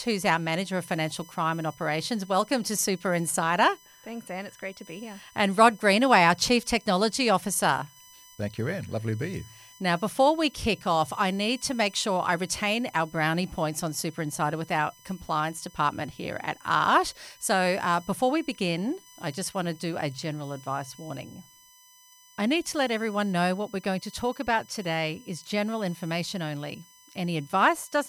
who's our Manager of Financial Crime and Operations, welcome to Super Insider. Thanks, Anne. It's great to be here. And Rod Greenaway, our Chief Technology Officer. Thank you, Anne. Lovely to be here. Now, before we kick off, I need to make sure I retain our brownie points on Super Insider with our compliance department here at ART. So, uh, before we begin, I just want to do a general advice warning. I need to let everyone know what we're going to talk about today is general information only. Any advice doesn't